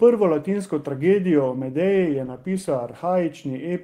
Prvo latinsko tragedijo o Medeji je napisal arhaični